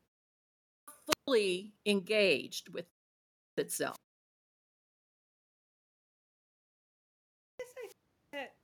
not fully engaged with the itself. guess